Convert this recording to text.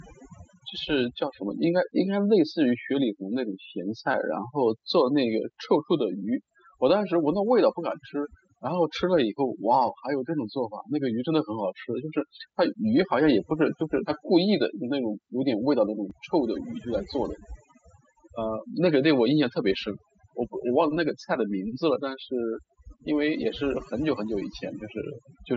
就是叫什么，应该应该类似于雪里红那种咸菜，然后做那个臭臭的鱼。我当时闻到味道不敢吃，然后吃了以后，哇哦，还有这种做法，那个鱼真的很好吃。就是它鱼好像也不是，就是它故意的用那种有点味道的那种臭的鱼就来做的。呃，那个对我印象特别深，我不我忘了那个菜的名字了，但是因为也是很久很久以前，就是就